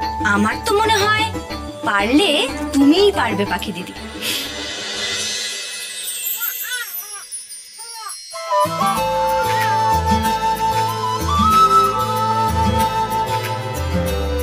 আমার তো মনে হয় পারলে তুমিই পারবে পাখি দিদি